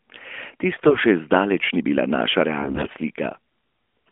Tisto še zdaleč ni bila naša realna slika.